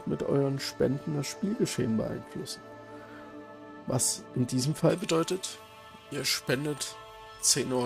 mit euren Spenden das Spielgeschehen beeinflussen. Was in diesem Fall bedeutet, ihr spendet 10